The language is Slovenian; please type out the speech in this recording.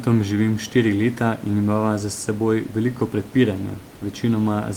živim štiri leta in imava za seboj veliko prepiranja, večinoma